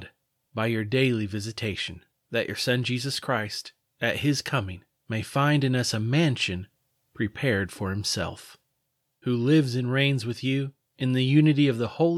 by your daily visitation, that your Son Jesus Christ, at his coming, may find in us a mansion prepared for himself, who lives and reigns with you in the unity of the Holy